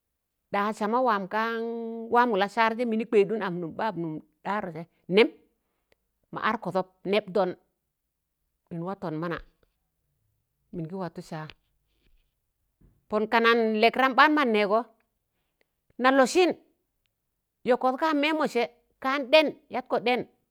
ɗaa sama waam gan waamọ Lasaarjem mini kẹwẹdụn am nụm ɓap nụm ɗaroje nem maad kọdọk nebtọn watọn mana mingi watụ saa pọn kanan lekram baan mọn neegọ na lọsin yọkọd kan memọsẹ kan dẹn yatkọ dẹn